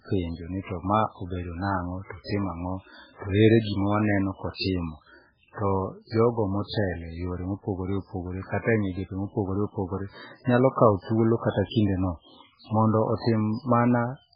mopenjo ni to ma obedo nang'o to tima ng'o to ere gima waneno kotimo? To jogo motele yore mopogore opogore kata e migepe mopogore opogore, nyalo kawo thuolo kata kinde no mondo otim mana